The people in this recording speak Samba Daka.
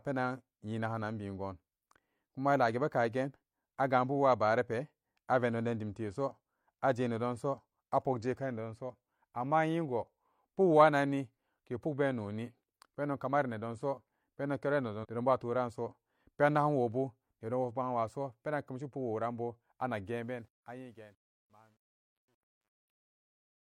penan gan bigon kuma ilageran kagen agabu wabarape avenedon bumte so ajene donso apuk jekana nedo nso amma a yingo puk soni ke pukbe noni pendom kamare ne donn so pendomlara nedom nedom kuma aturaso pennagan wobu nedonmlara banwaso penanan kemshi pukwo wanbo anak gebe ayinge mato temshi wola teyan